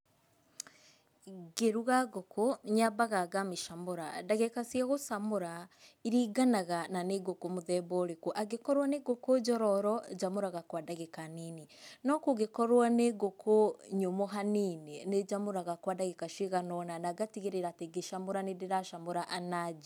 Ngĩruga ngũkũ nyambaga ngamĩcamüra, ndagĩka cia gũcamũra ciringanaga na nĩ ngũkũ mũthemba ũrĩkũ, angĩkorwo nĩ ngũkũ njororo njamũraga kwa ndagĩka nini, no kũngĩkorwo nĩ ngũkũ nyũmũ hanini, nĩ njamũraga kwa ndagĩka cigana ũna, nangatigĩra ngĩcamũra nĩ ndĩracamũra na